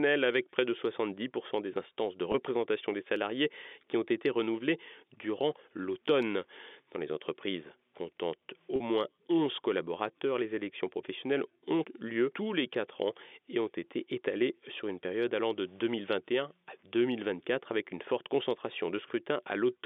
avec près de 70% des instances de représentation des salariés qui ont été renouvelées durant l'automne. Dans les entreprises comptant au moins 11 collaborateurs, les élections professionnelles ont lieu tous les 4 ans et ont été étalées sur une période allant de 2021 à 2024 avec une forte concentration de scrutins à l'automne